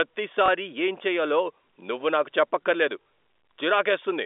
ప్రతిసారీ ఏం చేయాలో నువ్వు నాకు చెప్పక్కర్లేదు. చిరాకేస్తుంది.